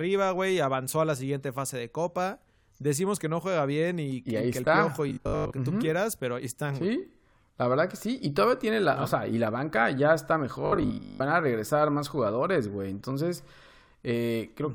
arriba, güey. Avanzó a la siguiente fase de Copa. Decimos que no juega bien y, que, ahí está. el piojo y todo lo que tú quieras, pero ahí están. Sí, la verdad que sí. Y todavía tiene la. O sea, y la banca ya está mejor y, van a regresar más jugadores, güey. Entonces, eh, creo